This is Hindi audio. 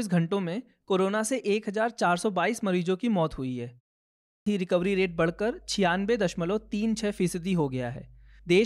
घंटों में कोरोना से 1,422 मरीजों की मौत हुई है ही रिकवरी रेट बढ़कर छियानवे दशमलव तीन छः फीसदी हो गया है देश